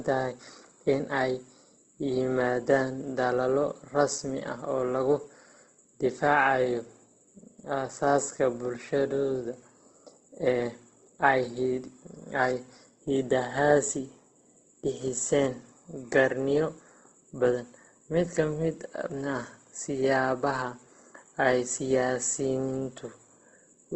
tahay in ay la yimaadaan dadaallo rasmi ah oo lagu difaacayo aasaaska bulshadooda ee ay hiddahaasi dhiseen qarniyo badan. Mid ka mid ah siyaabaha ay siyaasiyiintu ku